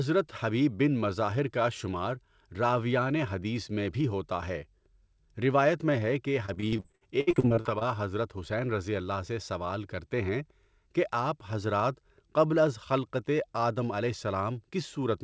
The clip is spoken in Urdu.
حضرت حبیب بن مظاہر کا شمار راویان حدیث میں بھی ہوتا ہے۔ روایت میں ہے کہ حبیب ایک مرتبہ حضرت حسینؓ سے سوال کرتے ہیں کہ آپ حضرات قبل از خلقتِ آدمؑ کس صورت